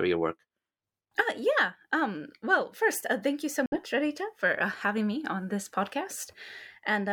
your work. Uh, yeah. Um, well, first, uh, thank you so much, Rita, for uh, having me on this podcast. And